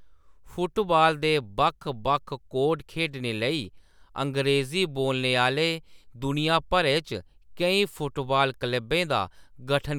football दे बक्ख-बक्ख code खेढने लेई, अंग्रेजी बोलने आह्‌‌‌ले दुनिया भरै च केईं फुटबॉल क्लबें दा गठन